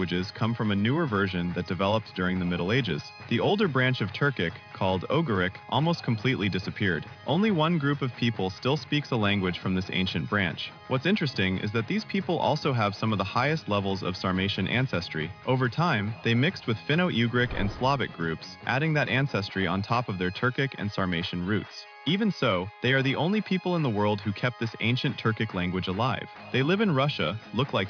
languages come from a newer version that developed during the Middle Ages. The older branch of Turkic, called Oghuric, almost completely disappeared. Only one group of people still speaks a language from this ancient branch. What's interesting is that these people also have some of the highest levels of Sarmatian ancestry. Over time, they mixed with Finno-Ugric and Slavic groups, adding that ancestry on top of their Turkic and Sarmatian roots. Even so, they are the only people in the world who kept this ancient Turkic language alive. They live in Russia, look like